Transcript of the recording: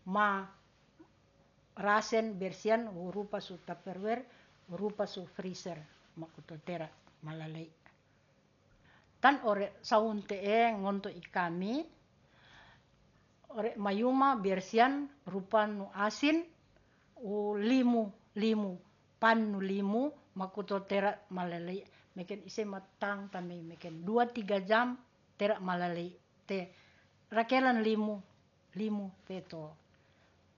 ma rasen bersian wu rupa su taperwer wu rupa su friser makoto tera malalei. Tan ore sawunte'e ngonto i kami ore mayuma bersian rupa nu asin, wu limu, limu pan nu limu makoto tera malelei meken ise ma tangtan meymeken dua tiga jam tera malalei te rakelan limu, limu peto